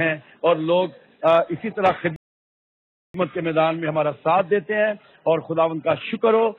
हैं और लोग आ, इसी तरह खिदमत के मैदान में हमारा साथ देते हैं और खुदावन का शुक्र हो